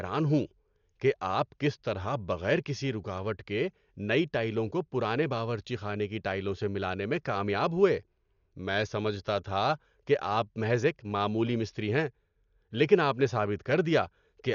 حیران ہوں کہ آپ کس طرح بغیر کسی رکاوٹ کے نئی ٹائلوں کو پرانے باورچی خانے کی ٹائلوں سے ملانے میں کامیاب ہوئے۔ میں سمجھتا تھا کہ آپ محض ایک معمولی مستری ہیں لیکن آپ نے ثابت کر دیا کہ